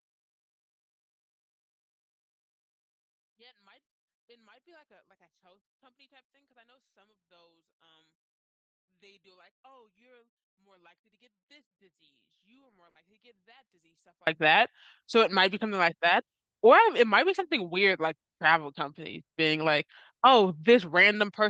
Yeah, it might it might be like a like a health company type thing because I know some of those um they do like, oh, you're more likely to get this disease. You are more likely to get that disease, stuff like that. So it might be something like that. Or it might be something weird like travel companies being like, oh, this random person